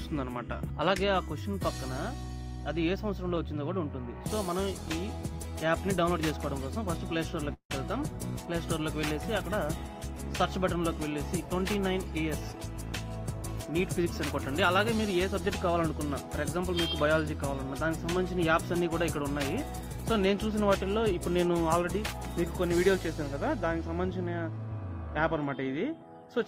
చూపిస్తుంది అనమాట అలాగే ఆ క్వశ్చన్ పక్కన అది ఏ సంవత్సరంలో వచ్చిందో కూడా ఉంటుంది సో మనం ఈ యాప్ని డౌన్లోడ్ చేసుకోవడం కోసం ఫస్ట్ ప్లే స్టోర్లోకి వెళ్తాం ప్లే స్టోర్లోకి వెళ్ళేసి అక్కడ సర్చ్ బటన్లోకి వెళ్ళేసి twenty nine years NEET physics అని కొట్టండి అలాగే మీరు ఏ సబ్జెక్ట్ కావాలనుకున్నా ఫర్ ఎగ్జాంపుల్ మీకు బయాలజీ కావాలన్నా దానికి సంబంధించిన యాప్స్ అన్నీ కూడా ఇక్కడ ఉన్నాయి సో నేను చూసిన వాటిల్లో ఇప్పుడు నేను ఆల్రెడీ మీకు కొన్ని వీడియోలు చేశాను కదా దానికి సంబంధించిన యాప్ అనమాట ఇది సో